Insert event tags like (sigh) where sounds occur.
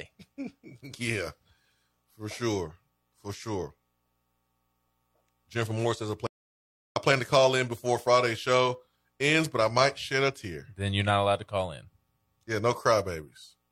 (laughs) yeah, for sure, for sure. Jennifer Morris says, I plan, I plan to call in before Friday's show ends, but I might shed a tear. Then you're not allowed to call in. Yeah, no crybabies.